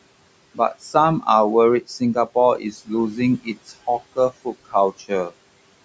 but some are worried Singapore is losing its hawker food culture